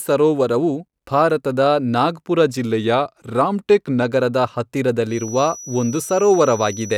ಸರೋವರವು ಭಾರತದ ನಾಗ್ಪುರ ಜಿಲ್ಲೆಯ ರಾಮ್ಟೆಕ್ ನಗರದ ಹತ್ತಿರದಲ್ಲಿರುವ ಒಂದು ಸರೋವರವಾಗಿದೆ.